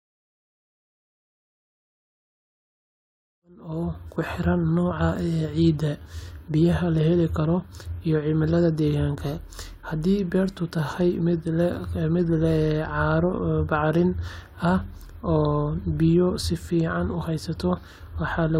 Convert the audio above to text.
waxaa lagu beeri karaa dalagyo kala duwan oo ku xiran nooca ciidda, biyaha la heli karo, iyo cimilada deegaanka. Haddii beertu tahay mid leh carro bacrin ah oo biyo si fiican u haysta, waxaa